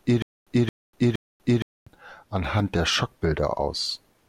anhand der Schockbilder aus.